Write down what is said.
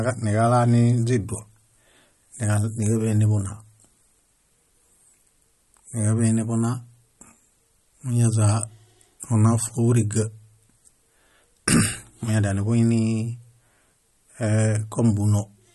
niġalaniźiduo níġaḃenuḃunaa, níġaḃenuḃunaa muñaźa ónaofuon, ġúriga, moñadianuḃuini ee- kom búno.